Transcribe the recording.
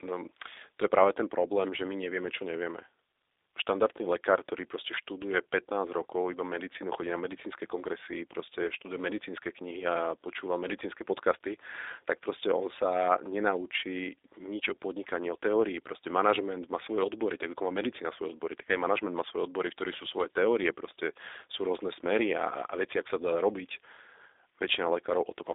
no, to je práve ten problém, že my nevieme, čo nevieme štandardný lekár, ktorý proste študuje 15 rokov iba medicínu, chodí na medicínske kongresy, proste študuje medicínske knihy a počúva medicínske podcasty, tak proste on sa nenaučí nič o podnikaní, o teórii. Proste manažment má svoje odbory, tak ako má medicína svoje odbory, tak aj manažment má svoje odbory, v sú svoje teórie, proste sú rôzne smery a, a veci, ak sa dá robiť. Väčšina lekárov o tom